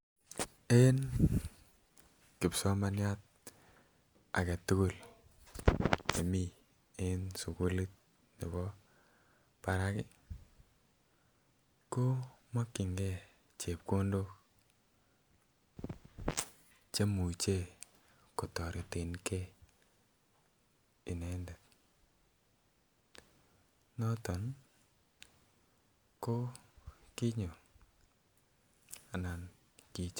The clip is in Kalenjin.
En kipsomaniat agetugul nemii en sukulit nebo barak ii ko mokyingee chepkondok chemuche kotoreten gee inendet noton ko kinyo anan kichob